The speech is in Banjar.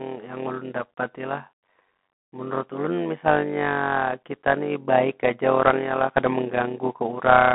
yang- yang ulun dapati lah. Menurut ulun misalnya kita ni baik aja urangnya lah kada menggangu ke urang,